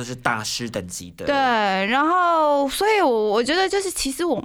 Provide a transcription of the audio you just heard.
的是大师等级的。对，然后所以我我觉得就是，其实我